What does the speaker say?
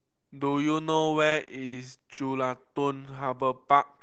do you know where is Jelutung Harbour Park